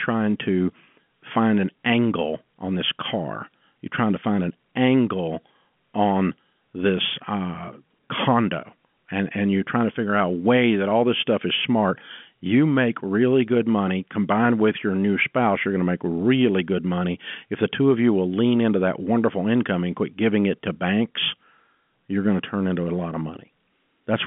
trying to find an angle on this car. You're trying to find an angle on this uh, condo and, and you're trying to figure out a way that all this stuff is smart, you make really good money combined with your new spouse. You're going to make really good money. If the two of you will lean into that wonderful income and quit giving it to banks, you're going to turn into a lot of money. That's